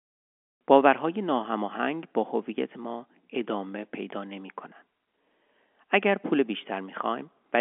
باورهای ناهماهنگ با هویت ما ادامه پیدا نمی کنن. اگر پول بیشتر میخوایم ولی